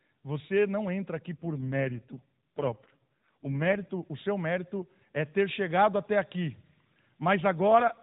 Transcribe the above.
Você não entra aqui por mérito próprio. O mérito, o seu mérito é ter chegado até aqui. Mas agora,